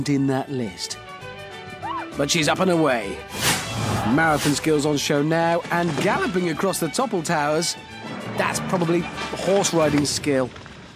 in that list. But she's up and away. Marathon skills on show now, and galloping across the topple towers. That's probably horse riding skill.